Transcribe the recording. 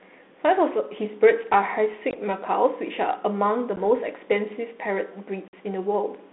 five of his birds are hyacinth macaws which are among the most expensive parrot breeds in the world